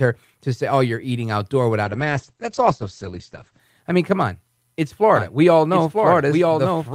her to say, "Oh, you're eating outdoor without a mask," that's also silly stuff. I mean, come on it's Florida. We all know Florida's the free